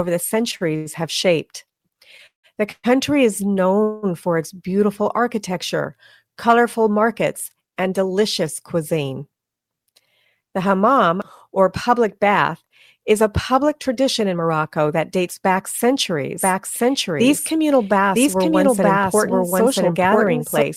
over the centuries have shaped. The country is known for its beautiful architecture, colorful markets, and delicious cuisine. The hammam, or public bath, is a public tradition in Morocco that dates back centuries. These communal baths were once an important social gathering place